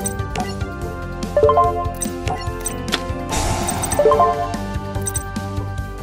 you